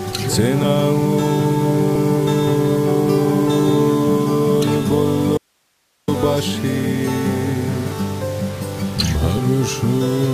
চেনাও বললো ভালোবাসি ভালোবেসো